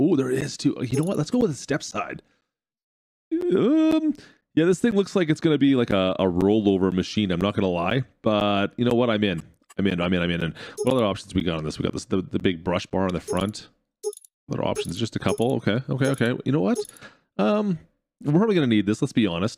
Oh, there is too. You know what? Let's go with the step side. Um, yeah, this thing looks like it's going to be like a, a rollover machine. I'm not going to lie, but you know what? I'm in. I'm in. I'm in. I'm in. And what other options we got on this? We got this the, the big brush bar on the front. What options? Just a couple. Okay. Okay. Okay. You know what? Um, we're probably going to need this. Let's be honest.